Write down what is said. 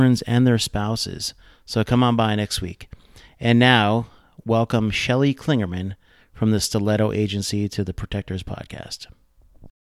and their spouses. So come on by next week. And now, welcome Shelley Klingerman from the Stiletto Agency to the Protectors Podcast.